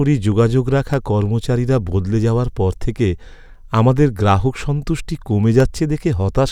যোগাযোগ রাখা কর্মচারীরা বদলে যাওয়ার পর থেকে আমাদের গ্রাহক সন্তুষ্টি কমে যাচ্ছে দেখে হতাশ